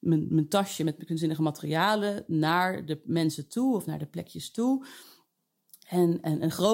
mijn, mijn tasje met kunstzinnige materialen naar de mensen toe of naar de plekjes toe. En, en, een grote